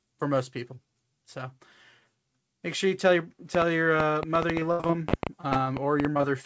for most people. So make sure you tell your tell your uh, mother you love them, um, or your mother figure